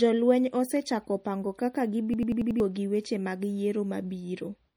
Jolweny osechako pango kaka gibiro gi weche mag yiero mabiro.